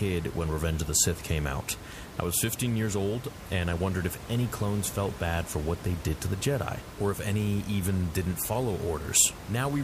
kid when Revenge of the Sith came out. I was 15 years old, and I wondered if any clones felt bad for what they did to the Jedi, or if any even didn't follow orders. Now, we